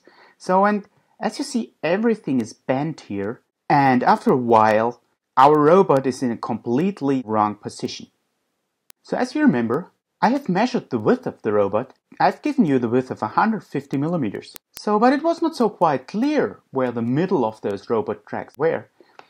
So, and as you see, everything is bent here, and after a while, our robot is in a completely wrong position. So as you remember, I have measured the width of the robot. I've given you the width of 150 millimeters. So, but it was not so quite clear where the middle of those robot tracks were.